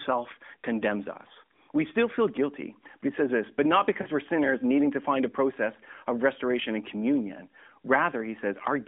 self condemns us. We still feel guilty, but he says this, but not because we're sinners needing to find a process of restoration and communion. Rather, he says, our